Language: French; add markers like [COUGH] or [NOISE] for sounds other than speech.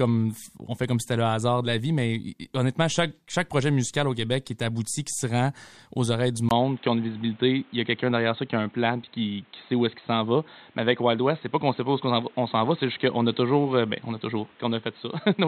comme. On fait comme si c'était le hasard de la vie, mais honnêtement, chaque, chaque projet musical au Québec qui est abouti, qui se rend aux oreilles du monde, qui ont une visibilité, il y a quelqu'un derrière ça qui a un plan puis qui, sait où est-ce qu'il s'en va. Mais avec Wild West, c'est pas qu'on sait pas où on s'en va, c'est juste qu'on a toujours. Euh, ben, on a toujours. Qu'on a fait ça. [LAUGHS]